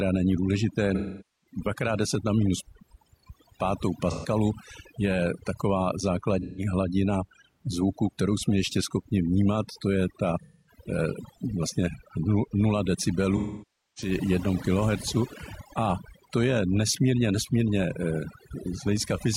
není důležité, jenom dvakrát deset na minus pátou paskalu je taková základní hladina zvuku, kterou jsme ještě schopni vnímat, to je ta eh, vlastně 0 decibelů jednom kilohercu a to je nesmírně, nesmírně eh, z hlediska